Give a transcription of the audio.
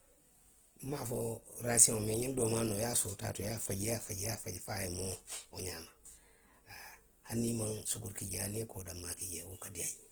nmaŋ a fo ňiŋ rasiyoŋo mee ňiŋ doo maanoo, i ye a soo taa to, i ye a faji, i ye a faji, i ye a faji fo a ye moo wo ňaama haa hani i maŋ sukuru ki jee, hani i ye koo danmaŋ ki jee. wo ka diiyaa nňe.,.